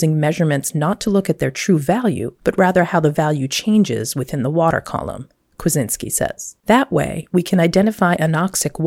using measurements not to look at their true value, but rather how the value changes within the water column. Kwiecinski says. That way, we can identify anoxic